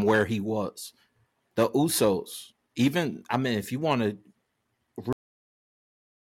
where he was. The Usos, even I mean, if you want to really